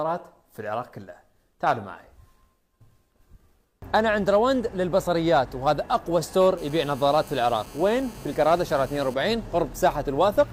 نظارات في العراق كله تعالوا معي أنا عند رواند للبصريات وهذا أقوى ستور يبيع نظارات في العراق وين؟ في الكرادة شارع 42 قرب ساحة الواثق